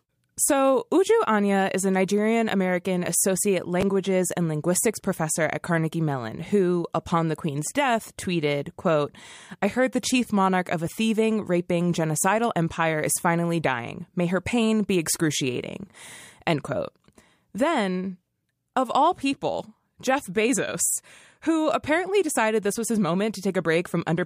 So, Uju Anya is a Nigerian American associate languages and linguistics professor at Carnegie Mellon who, upon the Queen's death, tweeted, quote, I heard the chief monarch of a thieving, raping, genocidal empire is finally dying. May her pain be excruciating. End quote. Then, of all people, Jeff Bezos who apparently decided this was his moment to take a break from